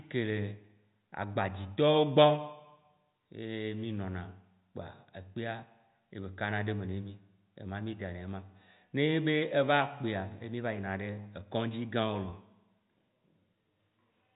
le agbadzi tɔwo gbɔ ye mí nona kpoa ekpea ye be kana ɖe eme ne mí. Nenema mì danɛ ye ma, Ne nye be eva kpea ye mì va yi na ɖe kɔ̃dzi gãwo loo